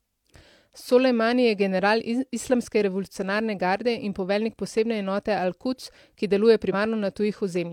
Solejmani je general Islamske revolucionarne garde in poveljnik posebne enote Al Kuds, ki deluje primarno na tujih ozemljih.